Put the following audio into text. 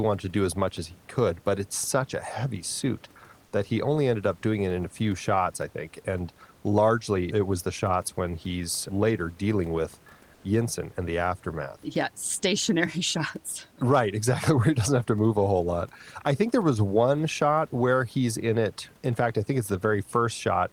wanted to do as much as he could, but it's such a heavy suit that he only ended up doing it in a few shots, I think. And largely it was the shots when he's later dealing with Yinsen and the aftermath. Yeah, stationary shots. right, exactly, where he doesn't have to move a whole lot. I think there was one shot where he's in it. In fact, I think it's the very first shot